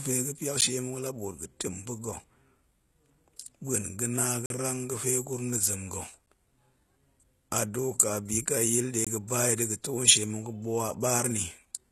ga̱fe ga̱ pyak shie muk la ɓoot ga̱tem pa̱ga̱ ɓuen ga̱na ga̱rang ga̱fe gurum nna̱ zem ga̱, a doka bisikayil ɗega̱ ba yi da̱ga̱ too nshie muk ga̱ɓaar ni